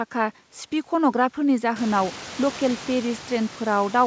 फाखा सिफिखन'ग्राफोरनि जाहोनाव लकेल पेरिस ट्रेनफोराव